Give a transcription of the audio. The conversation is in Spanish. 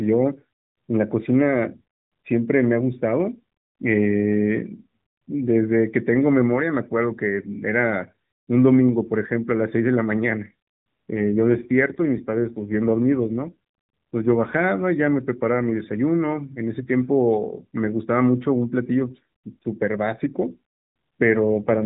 yo en la cocina siempre me ha gustado. Eh, desde que tengo memoria me acuerdo que era un domingo, por ejemplo, a las seis de la mañana. Eh, yo despierto y mis padres pues bien dormidos, ¿no? Entonces yo bajaba, ya me preparaba mi desayuno. En ese tiempo me gustaba mucho un platillo súper básico, pero para